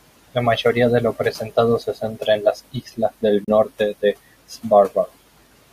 La mayoría de lo presentado se centra en las islas del norte de Svalbard.